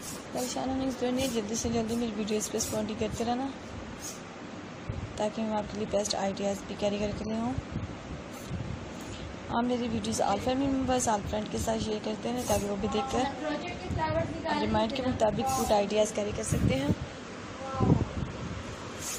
परेशान होने की जरूरत नहीं जल्दी से जल्दी मेरी वीडियोस पे स्पॉन्टी करते रहना ताकि मैं आपके लिए बेस्ट आइडियाज़ भी कैरी करके लिए हूँ आप मेरी videos all family members all friend के साथ शेयर करते हैं ताकि वो भी देखकर रिमाइंड के मुताबिक फूड आइडियाज़ कैरी कर सकते हैं